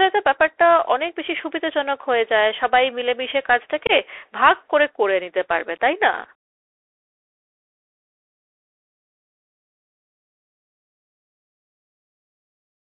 তো ব্যাপারটা অনেক বেশি সুবিধাজনক হয়ে যায় সবাই মিলেমিশে কাজটাকে ভাগ করে করে নিতে পারবে তাই না